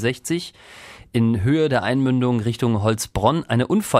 in Höhe der Einmündung Richtung Holzbronn eine